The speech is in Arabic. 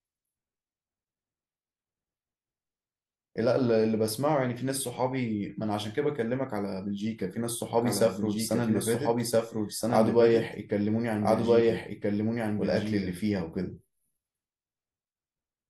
لا اللي اللي بسمعه يعني في ناس صحابي ما انا عشان كده بكلمك على بلجيكا في ناس صحابي سافروا السنه اللي فاتت قعدوا بقى يح- يكلموني عن بلجيكا والاكل اللي فيها وكده